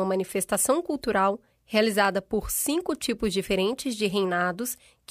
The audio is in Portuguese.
manifestação cultural realizada por cinco tipos diferentes de reinados